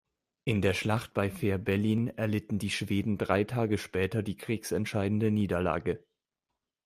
In der Schlacht bei Fehrbellin erlitten die Schweden drei Tage später die kriegsentscheidende Niederlage.